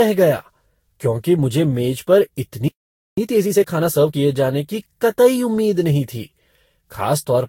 रह गया क्योंकि मुझे मेज पर इतनी तेजी से खाना सर्व किए जाने की कतई उम्मीद नहीं थी, खास तौर